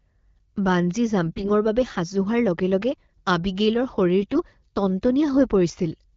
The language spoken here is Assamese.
বাঞ্জি জাম্পিংৰ বাবে সাজু হোৱাৰ লগে লগে আবিগেইলৰ শৰীৰটো টনটনীয়া হৈ পৰিছিল